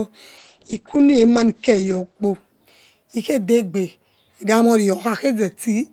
wor kpo ikhedegbe ramori okhakzeti